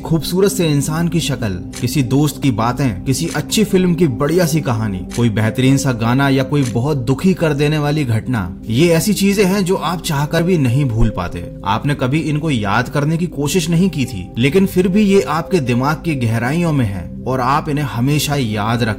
खूबसूरत से इंसान की शक्ल किसी दोस्त की बातें किसी अच्छी फिल्म की बढ़िया सी कहानी कोई बेहतरीन सा गाना या कोई बहुत दुखी कर देने वाली घटना ये ऐसी चीजें हैं जो आप चाह भी नहीं भूल पाते आपने कभी इनको याद करने की कोशिश नहीं की थी लेकिन फिर भी ये आपके दिमाग की गहराइयों में है और आप इन्हें हमेशा याद रखते